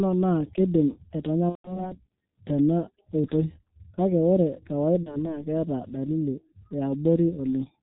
naa keidim aatanyamala tena ooitoi, kake ore kawaida keeta dalili eabori oleng.